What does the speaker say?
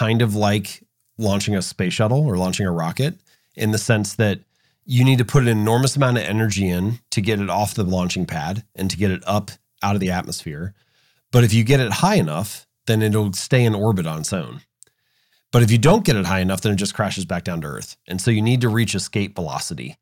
kind of like launching a space shuttle or launching a rocket in the sense that you need to put an enormous amount of energy in to get it off the launching pad and to get it up out of the atmosphere but if you get it high enough, then it'll stay in orbit on its own. But if you don't get it high enough, then it just crashes back down to Earth. And so you need to reach escape velocity.